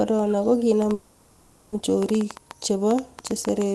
Corona:koginam chorik chebo maskinik